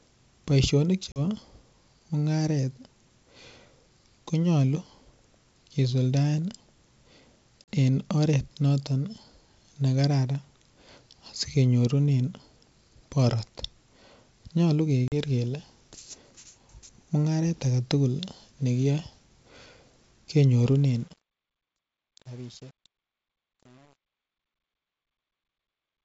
boishonik chebo mungaret konyolu kosuldaen en oret noton nekararan asikenyorunen borot, nyolu keker kele mungaret aketugul nekiyoe konyolu keker kele mungaret aketugul nekiyoe kenyorunen rabishek cheimuch kotoretech